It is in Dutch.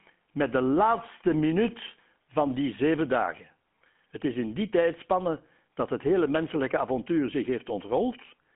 met de laatste minuut van die zeven dagen. Het is in die tijdspanne dat het hele menselijke avontuur zich heeft ontrold